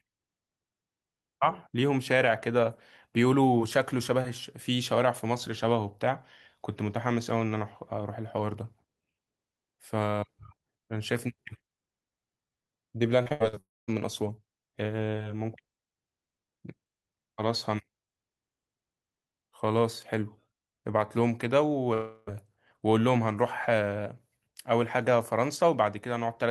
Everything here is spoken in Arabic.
صح ليهم شارع كده بيقولوا شكله شبه الش- في شوارع في مصر شبهه بتاع كنت متحمس قوي ان انا أح- اروح الحوار ده فانا شايف إن دي بلان حلوة دي من اسوان آه، ممكن خلاص هن... خلاص حلو ابعت لهم كده و... وقول لهم هنروح آه، اول حاجه فرنسا وبعد كده نقعد